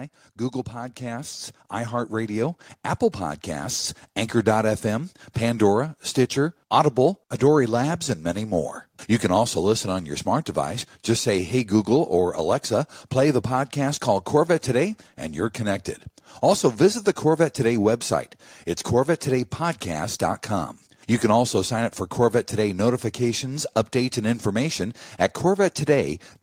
Google Podcasts, iHeartRadio, Apple Podcasts, Anchor.fm, Pandora, Stitcher, Audible, Adori Labs, and many more. You can also listen on your smart device. Just say, Hey Google or Alexa, play the podcast called Corvette Today, and you're connected. Also, visit the Corvette Today website. It's CorvetteTodayPodcast.com. You can also sign up for Corvette Today notifications, updates, and information at